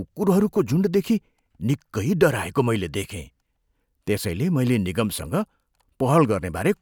कुकुरहरूको झुन्डदेखि निकै डराएको मैले देखेँ। त्यसैले मैले निगमसँग पहल गर्नेबारे